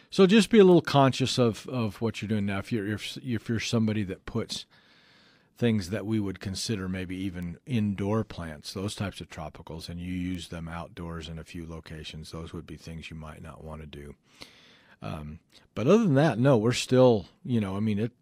So just be a little conscious of, of what you're doing now. If you're if, if you're somebody that puts things that we would consider maybe even indoor plants, those types of tropicals, and you use them outdoors in a few locations, those would be things you might not want to do. Um, but other than that, no, we're still, you know, I mean, it,